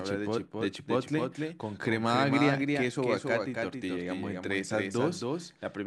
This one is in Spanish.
hablar de chipotle, de chipotle, con crema agria, queso, aguacate y tortilla. Digamos, entre esas dos,